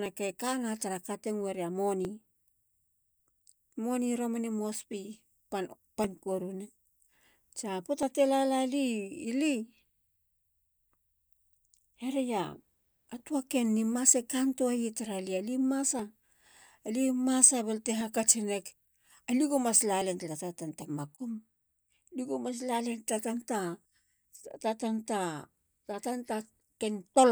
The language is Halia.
ke kana tara kate ngueria money. money romani mosbi. pan. pan koruna. sa poata te lalali ili. hereya. a toa ken nimase kantoaye taralia. li masa. ali masa balte hakats neg. alie go mas lalen tala tara tanta makum. lie go mas lalen. ta tanta. ta tanta tolo.